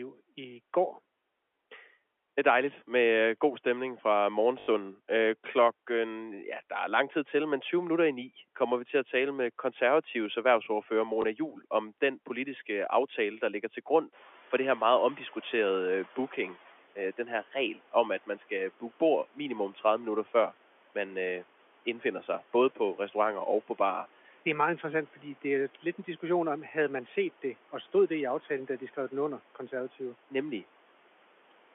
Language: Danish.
i går. Det er dejligt med øh, god stemning fra morgenstunden. Øh, klokken, ja, der er lang tid til, men 20 minutter i 9 kommer vi til at tale med konservatives erhvervsordfører Mona Jul om den politiske aftale, der ligger til grund for det her meget omdiskuterede øh, booking. Øh, den her regel om, at man skal booke bord minimum 30 minutter før man, øh, indfinder sig, både på restauranter og på barer. Det er meget interessant, fordi det er lidt en diskussion om, havde man set det, og stod det i aftalen, da de skrev den under konservative? Nemlig.